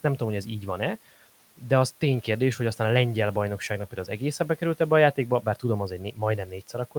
Nem tudom, hogy ez így van-e, de az ténykérdés, hogy aztán a lengyel bajnokságnak például az egész ebbe került ebbe a játékba, bár tudom, az egy né- majdnem négyszer akkora